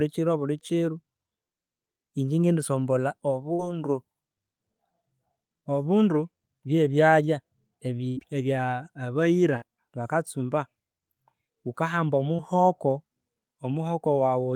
obulikiro bulhikiro, ingye iningendi sombolha obundu. Obundu byebyalya ebya abayira bakatsumba. Ghukahamba omuhoko, omuhoko wawu